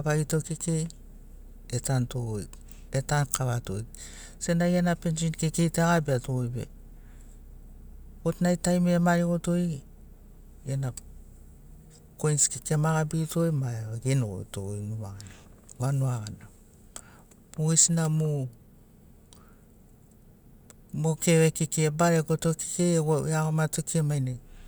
Erakavagito kekei etantogoi etanu kavato goi senagi gena penshin kekei tu egabiato goi be fotnait taimiriai emarigotogoi gena koins kekei emagabiritogoi ma egonogoito numa gana vanuga gana mogesina mu mo keve kekei ebaregoto kekei eagomato mainai